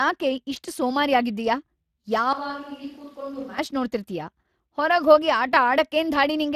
ಇಷ್ಟ್ ಸೋಮಾರಿ ಆಗಿದ್ದೀಯ, ಯಾವಾಗ್ಲೂ ಇಲ್ಲ್ ಕೂತ್ಕೊಂಡು‌ ಮ್ಯಾಚ್ ನೋಡ್ತಿರ್ತೀಯ. ಹೊರಗ್‌ ಹೋಗಿ ಆಟ ಆಡಕ್ಕೇನ್‌ ಧಾಡಿ ನಿಂಗೆ?